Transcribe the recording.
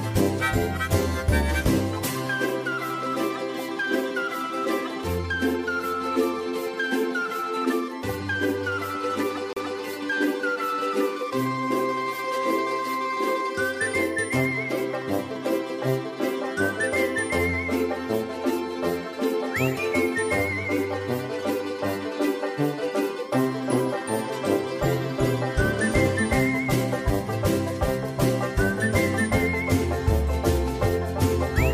Thank you.